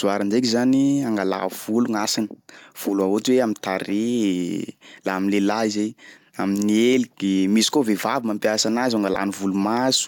rasoir ndraiky zany angalà volo gn'asany, volo a- ohatry hoe amin'ny tarehy e, laha am'lehilahy izay, amin'ny heliky, misy koa vehivavy mampiasa anazy angalany volo-maso,